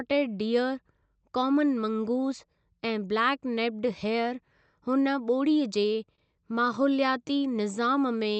spotted deer, common mongoose ऐं black naped hare हुन ॿोड़ी जे माहोलियाती निज़ामु